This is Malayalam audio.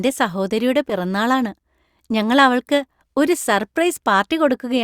എന്‍റെ സഹോദരിയുടെ പിറന്നാളാണ്. ഞങ്ങൾ അവൾക്ക് ഒരു സർപ്രൈസ് പാർട്ടി കൊടുക്കുകയാണ്.